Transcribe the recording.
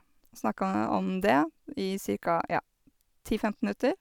Og snakke om det i cirka, ja, ti femten minutter.